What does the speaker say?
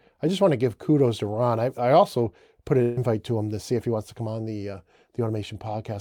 I just want to give kudos to Ron. I, I also put an invite to him to see if he wants to come on the, uh, the automation podcast